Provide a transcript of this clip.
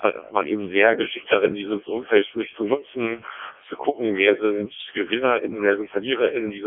waren eben sehr geschickt darin, dieses Umfeld für sich zu nutzen, zu gucken, wer sind GewinnerInnen, wer sind VerliererInnen dieser